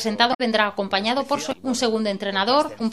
presentado vendrá acompañado por su un segundo entrenador, un